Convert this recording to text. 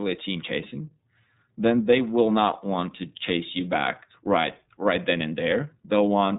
a team chasing then they will not want to chase you back right right then and there. They'll want